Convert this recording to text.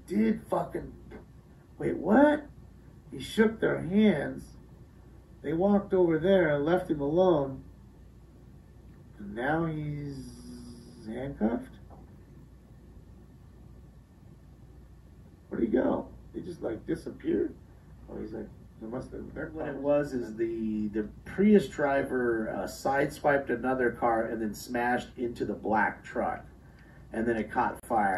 did fucking. Wait, what? He shook their hands. They walked over there and left him alone. And now he's handcuffed? where'd he go? He just like disappeared. Or he's like, there must have. There what it was is the the Prius driver uh, sideswiped another car and then smashed into the black truck, and then it caught fire